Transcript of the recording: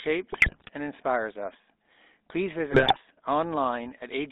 shapes and inspires us. Please visit us online at